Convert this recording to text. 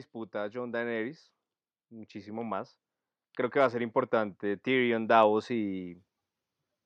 disputa John Daenerys, muchísimo más. Creo que va a ser importante Tyrion, Davos y...